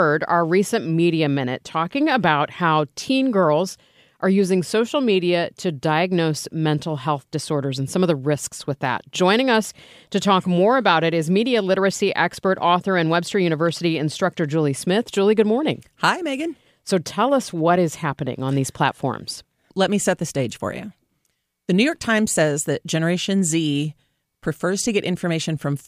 heard our recent Media Minute talking about how teen girls are using social media to diagnose mental health disorders and some of the risks with that. Joining us to talk more about it is media literacy expert, author, and Webster University instructor Julie Smith. Julie, good morning. Hi, Megan. So tell us what is happening on these platforms let me set the stage for you. The New York Times says that Generation Z prefers to get information from